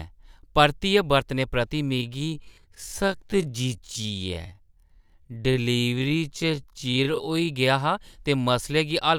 परतियै बरतने प्रति मिगी सख्त जिच्ची ऐ। डलीवरी च चिर होई गेआ हा ते मसले गी हल